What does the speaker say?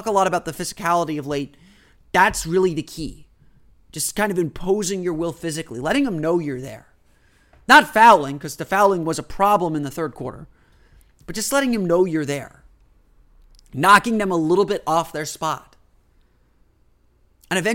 a lot about the physicality of late. That's really the key. Just kind of imposing your will physically, letting them know you're there. Not fouling, because the fouling was a problem in the third quarter, but just letting them know you're there. Knocking them a little bit off their spot. And